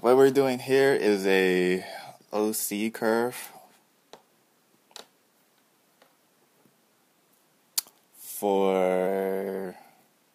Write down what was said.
what we're doing here is a OC curve for